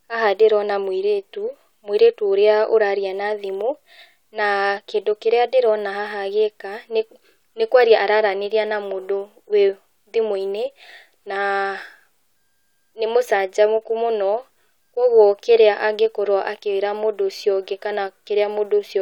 Haha ndĩrona mũirĩtu, mũirĩtu ũrĩa ũraria na thimũ, na kĩndũ kĩrĩa ndĩrona haha agĩka, nĩ nĩkwaria araranĩria na mũndũ wĩ thimũ-inĩ, na nĩ mũcanjamũku mũno, koguo kĩrĩa angĩkorwo akĩra mũndũ ũcio ũngĩ kana kĩrĩa mũndũ ũcio